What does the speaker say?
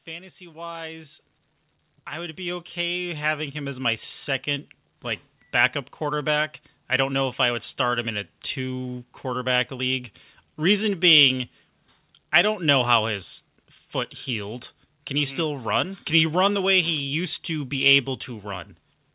fantasy wise, I would be okay having him as my second like backup quarterback. I don't know if I would start him in a two quarterback league. Reason being, I don't know how his foot healed. Can he mm-hmm. still run? Can he run the way he used to be able to run?